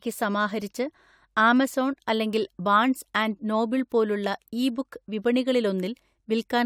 സമാഹരിച്ച് Amazon‍, അല്ലെങ്കിൽ Barnes and Noble‍ പോലുള്ള e book വിപണികാളിലൊന്നിൽ വിൽക്കാൻ